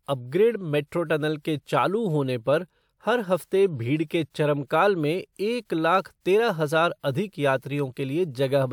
upgrade metro tunnel के चालू होने पर हर हफ्ते भीड़ के चरम काल में एक लाख तेरह हजार अधिक यात्रियों के लिए जगह